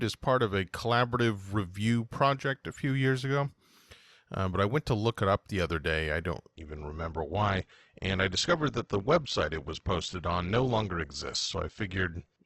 as part of a collaborative review project a few years ago. Uh, but I went to look it up the other day, I don't even remember why, and I discovered that the website it was posted on no longer exists, so I figured